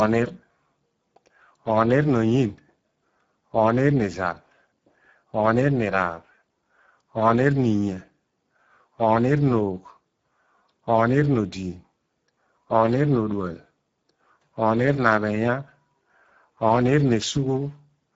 oonir. oonir noyiin. oomir nizal. oomir miraar. ooni niiya oonir noogh. oomir nodiin oonir nodual. oomir nabhinya. oomir nesugho.